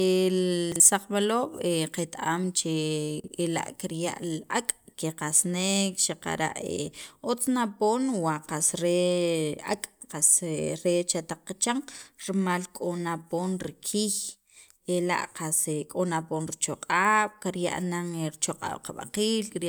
li saqmaloob' qet- am che ela' kirya' li ak', keqasnek xaqara otz na poon wa qas re ak' qas re cha taq qachan rimal k'o na poon rikiy, ela' ko na poon richoq'ab' karya' nan richoq'ab' qab'aqiil, kirya'